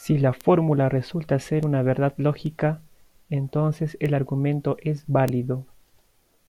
Si la fórmula resulta ser una verdad lógica, entonces el argumento es válido.